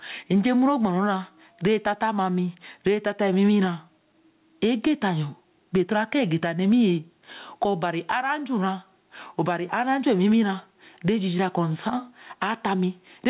īnn̄ je mur ru ogbo ru re, ra ta ta ma re tata e wi wī ra ege ta yo bo toro a kaa e geta na mī ye ko. obari a ra ej̄u ra obarī a ra nu ewiwi ra. re j̄īj̄ī ra ko nsa a ta. mī. re